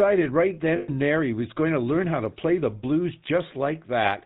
decided right then and there he was going to learn how to play the blues just like that,